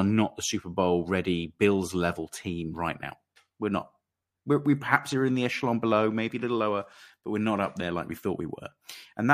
are not the Super Bowl ready, Bills level team right now. We're not. We're, we perhaps are in the echelon below, maybe a little lower, but we're not up there like we thought we were. And